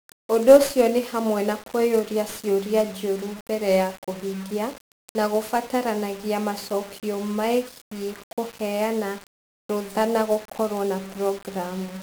Ũndũ ũcio nĩ hamwe na kwĩyũria ciũria njũru mbere ya kũhingia, na kũbataranagia macokio megiĩ kũheana rũtha na gũkorũo na programu.